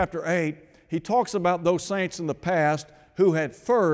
chapter 8, he talks about those saints in the past who had first